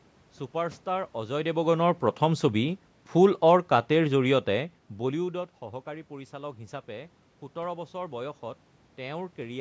superstar Ajay দেৱগণৰ প্ৰথম ছবি ‘ফুল ঔৰ কাঁটে’ৰ জৰিয়তে বলীউডত সহকাৰী পৰিচালক হিচাপে ১৭ বছৰ বয়সত তেওঁৰ কেৰিয়াৰ